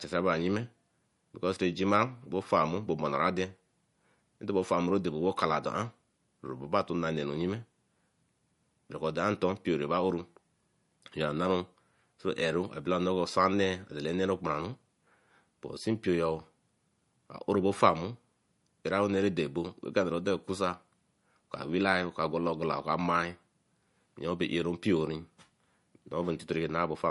chacha yime because se ejima ofo, mu bofaradeen etin ofar okala dor an obabatona nenu yame dan aton mpio ba oro nnanu abela oneẽ rah usan nee dor rah neẽ ro ekpanranwo but mpio arobo farmu erra onneẽ rah dor atoe ca wirae oka gala ogala oka mya nyo bah ero mpio in nonne bah intito bay narry so e